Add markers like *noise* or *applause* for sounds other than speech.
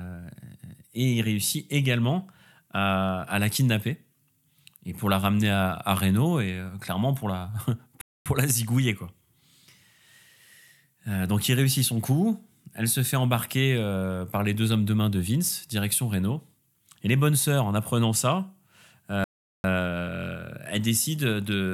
il réussit également à la kidnapper et pour la ramener à, Renault et euh, clairement pour la, *laughs* pour la zigouiller. Quoi. Euh, donc il réussit son coup. Elle se fait embarquer euh, par les deux hommes de main de Vince, direction Renault. Et les bonnes sœurs, en apprenant ça, elles décident de,